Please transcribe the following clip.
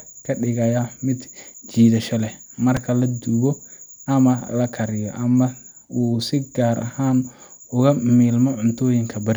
ka dhigaya mid soo jiidasho leh. Marka la dubo ama la kariyo, waxa uu si gaar ah ugu milmo cuntooyinka